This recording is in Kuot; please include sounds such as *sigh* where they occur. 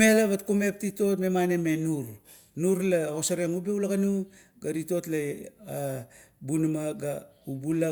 Kumep titot la nameng me nur. Nur la ogosor eng ubi ula ganu ga titot *hesitation* la burama ga ubula